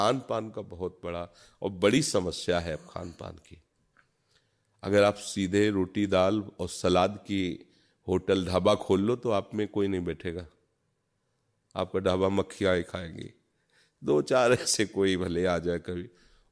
खान पान का बहुत बड़ा और बड़ी समस्या है अब खान पान की अगर आप सीधे रोटी दाल और सलाद की होटल ढाबा खोल लो तो आप में कोई नहीं बैठेगा आपका ढाबा मक्खियाँ ही खाएंगी दो चार ऐसे कोई भले आ जाए कभी